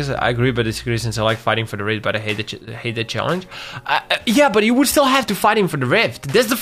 I agree but disagree since I like fighting for the rift but I hate the, hate the challenge. Uh, uh, yeah, but you would still have to fight him for the rift. That's the